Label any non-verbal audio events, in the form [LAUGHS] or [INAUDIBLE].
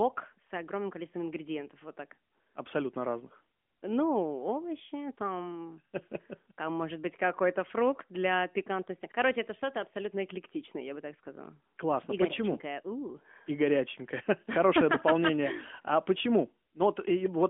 ВОК с огромным количеством ингредиентов, вот так. Абсолютно разных. Ну, овощи, там, [LAUGHS] как, может быть, какой-то фрукт для пикантности. Короче, это что-то абсолютно эклектичное, я бы так сказала. Классно. И почему? Горяченькое. И горяченькое. [LAUGHS] Хорошее дополнение. А почему? Ну вот, и вот